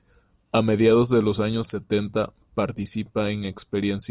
A mediados de los años setenta participa en experiencias